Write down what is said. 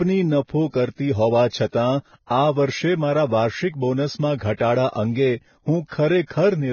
company નફો કરતી હોવા છતાં, આ વર્ષે મારા વાર્ષિક બોનસમાં ઘટાડા અંગે હું ખરેખર